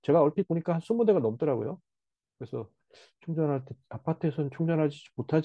제가 얼핏 보니까 한 20대가 넘더라고요. 그래서 충전할 때 아파트에서는 충전하지 못하지